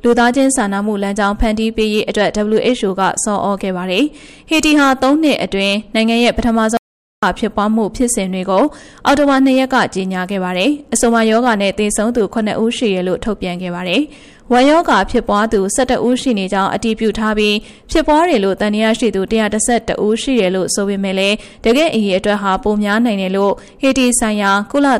လူသားချင်းစာနာမှုလမ်းကြောင်းဖန်တီးပေးရေးအတွက် WHO ကဆော်ဩခဲ့ပါတယ်။ဟေတီဟာ၃နှစ်အတွင်းနိုင်ငံရဲ့ပထမဆါဖြစ်ပွားမှုဖြစ်စဉ်တွေကို အော်တိုဘာ2ရက်ကကြေညာခဲ့ပါတယ်။အဆိုပါရောဂါနဲ့သေဆုံးသူ9ဦးရှိရလို့ထုတ်ပြန်ခဲ့ပါတယ်။ဝမ်ယောဂါဖြစ်ပွားသူ17ဦးရှိနေကြောင်းအတည်ပြုထားပြီးဖြစ်ပွားတယ်လို့တန်ရရှိသူ112ဦးရှိတယ်လို့ဆိုပေမဲ့လည်းတကယ့်အရေးအတွက်ဟာပုံများနိုင်တယ်လို့ဟေတီဆိုင်ရာကုလ